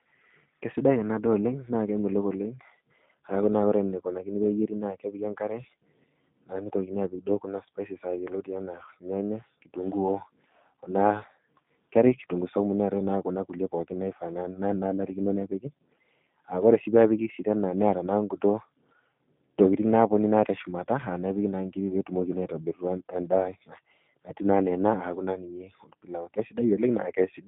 Kesidai ena daa oleng naa kemelok oleng aaku ore eneikuni peeyieri naa kepiki enkare, neitokini aapik kuna spices yioloti anaa ilnyanya, kitunguu kuna garlic-kitunguu saumu neatai naa kuna pookin naifaa nanarikino nepiki. Kure pee epiki sii tena neata nkulie tokitin naapiki teshumata auku naa epiki inkiri petumokini aitobira endaa anaa ena aaku naa ninye aoku sidai oleng